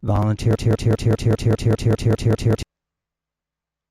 volunteer